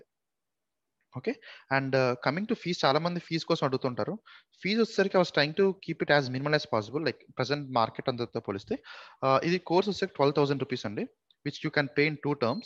okay and coming to fees చాలా మంది fees కోసం అడుగుతుంటారు ఫీజ్ వచ్చేసరికి was trying to keep it as minimal as possible like present market అందరితో పోలిస్తే uh, ఇది కోర్స్ వచ్చేసరికి ట్వెల్వ్ థౌసండ్ రూపీస్ అండి which you can pay in two terms